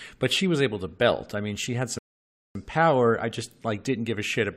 but she was able to belt. I mean, she had some power. I just like didn't give a shit